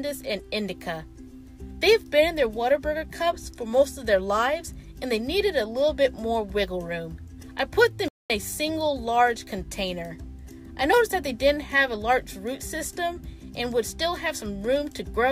and indica. They've been in their Whataburger cups for most of their lives and they needed a little bit more wiggle room. I put them a single large container. I noticed that they didn't have a large root system and would still have some room to grow